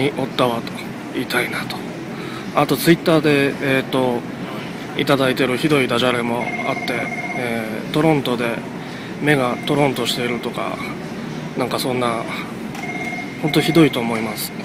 におったわと言いたいなとあとツイッターで、えーと、いただいてるひどいダジャレもあって、えー、トロントで目がトロンとしているとかなんかそんな本当ひどいと思います。